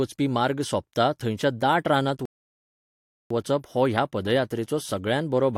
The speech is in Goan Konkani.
वचपी मार्ग सोंपता थंयच्या दाट रानांत वचप हो ह्या पदयात्राचो सगळ्यांत बरो